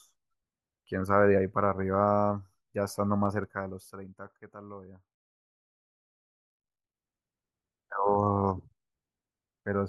Quién sabe, de ahí para arriba, ya estando más cerca de los 30 qué tal lo vea. Pero, pero